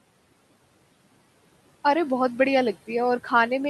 अरे बहुत बढ़िया लगती है और खाने में